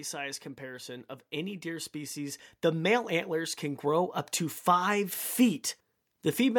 size comparison of any deer species. The male antlers can grow up to five feet the female's